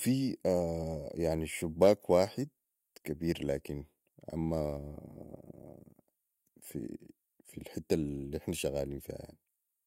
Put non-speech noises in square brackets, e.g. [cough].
في شباك واحد كبير لكن [hesitation] في الحته النحنا شغالين فيها